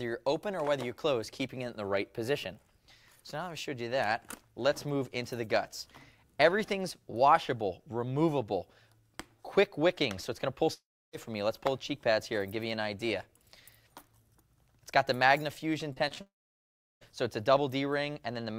you're open or whether you're closed, keeping it in the right position. So now I've showed you that, let's move into the guts. Everything's washable, removable, quick wicking, so it's going to pull from you. Let's pull cheek pads here and give you an idea. Got the Magnefusion tensioner So it's a double D ring and then the